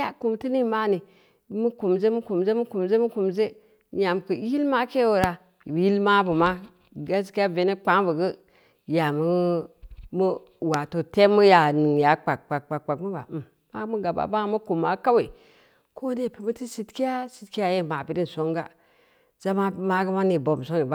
kum neu nii ma’ne? Mu kuwje, mu kumje, mu kuwje, mu kuwje, nyam keu yilma ke oora, yil mabuma, gaskiya veneb kpangnu be guy a mu wa ted temmu yaa nuu ya kpag, kpag, kpag, kpag. mu ba nm, ma mu gabba bangna mu kumma kawai, ko nel pi’ muteu sitkega, sitkega yee ma’ bireun songa za’ magu ma nii bobm songneu